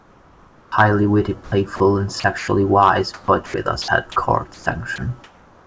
Highly witty, playful, and sexually wise poetry thus had court sanction.